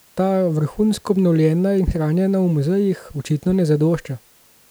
Ta, vrhunsko obnovljena in hranjena v muzejih, očitno ne zadošča.